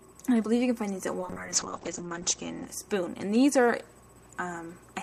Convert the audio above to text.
I believe you can find these at Walmart as well, is a munchkin spoon. And these are, um, I